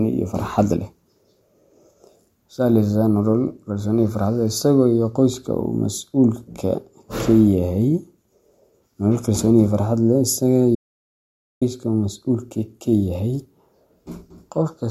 iyo farxad leh, isaga iyo qoyska uu masuulka ka yahay. Qof